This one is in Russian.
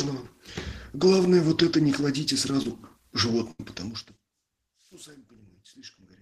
Главное, вот это не кладите сразу животным, потому что, ну, сами понимаете, слишком